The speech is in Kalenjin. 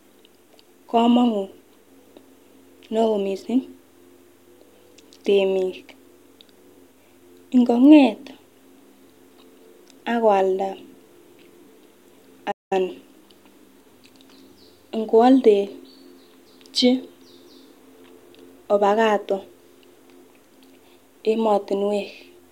komonut neoo missing temiik ngonget akoalda ngoaldechi ovacado emotinwek